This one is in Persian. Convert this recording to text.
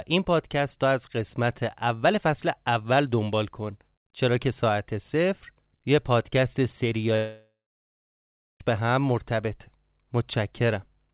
این پادکست رو از قسمت اول فصل اول دنبال کن چرا که ساعت صفر یه پادکست سریالیه به هم مرتبط متشکرم